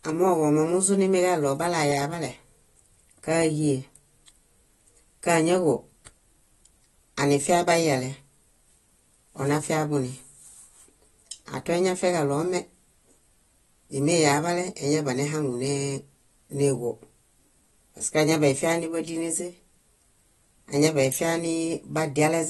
Amooġo momuzunimiġaɭo balayaḃale, káġie. Káñaġo, anifiaḃaiyale onafiaḃuni. Atoiñafiaġaɭo ome źimiyaḃale, eñaḃanehaŋu nee- néġo paske añaḃaifia níḃadineźe, añaḃaifianii badialeźe,